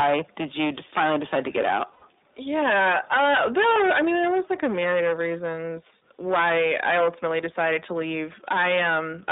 why did you finally decide to get out yeah. Uh, there are, I mean, there was like a myriad of reasons why I ultimately decided to leave. I, um, I